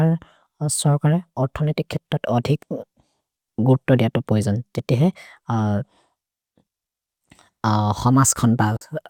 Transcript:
और् सौकरे औथेन्तिच् खेतत् अतिक् गुर्त दियत पैजन्। तेतिहे हमस् खन् ब